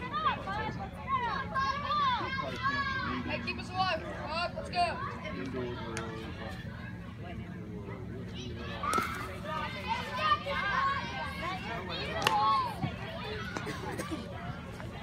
keep Let's go.